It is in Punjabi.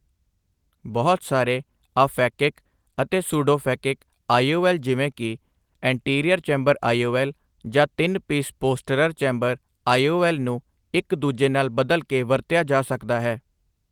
ਬਹੁਤ ਸਾਰੇ ਆਫੈਕਿਕ ਅਤੇ ਸੂਡੋਫੈਕਿਕ ਆਈ.ਓ.ਐੱਲ. ਜਿਵੇਂ ਕਿ ਐਂਟੀਰੀਅਰ ਚੈਂਬਰ ਆਈ.ਓ.ਐੱਲ. ਜਾਂ ਤਿੰਨ ਪੀਸ ਪੋਸਟਰਰ ਚੈਂਬਰ ਆਈ.ਓ.ਐੱਲ. ਨੂੰ ਇੱਕ ਦੂਜੇ ਨਾਲ ਬਦਲ ਕੇ ਵਰਤਿਆ ਜਾ ਸਕਦਾ ਹੈ।